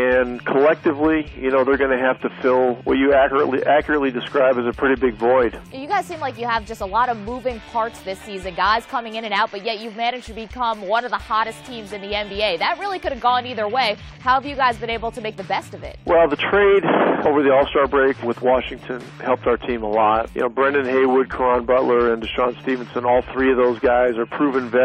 and collectively, you know, they're going to have to fill what you accurately accurately describe as a pretty big void. You guys seem like you have just a lot of moving parts this season, guys coming in and out, but yet you've managed to become one of the hottest teams in the NBA. That really could have gone either way. How have you guys been able to make the best of it? Well, the trade over the All-Star break with Washington helped our team a lot. You know, Brendan Haywood, Caron Butler, and DeShawn Stevenson, all three of those guys are proven